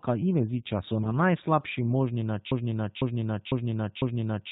Iveziča so na najslabši možni način Bukarešti.